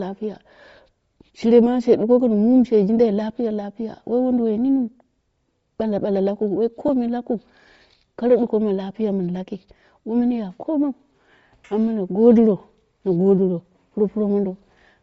lapiya, shire ma she duko gin mum she jindai lapiya lapiya woi wonduwoi niniu, ɓalaɓala lakiu, woi kome lakiu, kara duko ma lapiya min ki womin ya komiu. Amma na godiro, godiro puro puro mondo,